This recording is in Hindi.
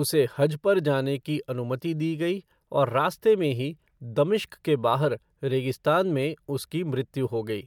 उसे हज पर जाने की अनुमति दी गई और रास्ते में ही दमिश्क के बाहर रेगिस्तान में उसकी मृत्यु हो गई।